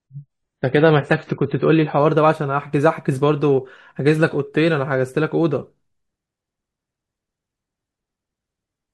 انت كده محتاج ت- كنت تقول لي الحوار ده بقى عشان احجز احجز برضو هحجز لك اوضتين انا حجزت لك اوضه